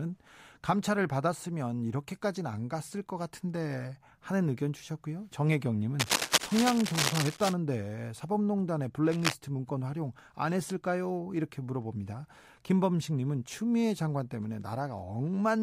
감찰을 받았으면 이렇게까지는 안 갔을 것 같은데 하는 의견 주셨고요. 정혜경님은 성향조사 했다는데 사법농단의 블랙리스트 문건 활용 안 했을까요? 이렇게 물어봅니다. 김범식님은 추미애 장관 때문에 나라가 엉망,